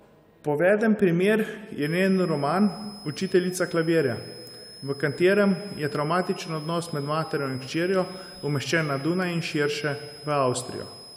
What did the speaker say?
Poveden primer je njen roman Učiteljica klavirja, v katerem je travmatičen odnos med materjo in hčerjo umeščen na Dunaj in širše, v Avstrijo.